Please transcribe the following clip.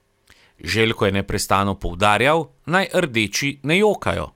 Željko je neprestano poudarjal, naj rdeči ne jokajo.